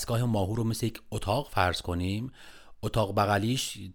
ماهور رو مثل یک اتاق فرض کنیم اتاق بغلیش